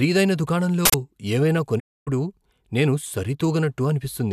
ఖరీదైన దుకాణంలో ఏవైనా కొనేటప్పుడు నేను సరితూగనట్టు అనిపిస్తుంది.